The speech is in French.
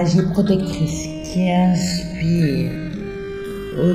magie protectrice qui inspire